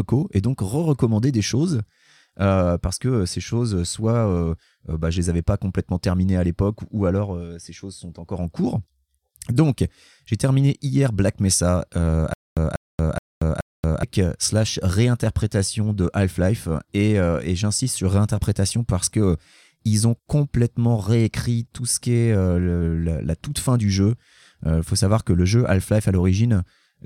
et donc re-recommander des choses parce que ces choses soit bah, je les avais pas complètement terminées à l'époque ou alors ces choses sont encore en cours. Donc j'ai terminé hier Black Mesa, à remake slash réinterprétation de Half-Life et, et j'insiste sur réinterprétation parce que ils ont complètement réécrit tout ce qui est euh, la, toute fin du jeu. Il euh, faut savoir que le jeu Half-Life à l'origine,